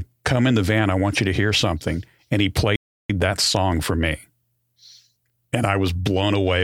come in the van. I want you to hear something," and he played that song for me and I was blown away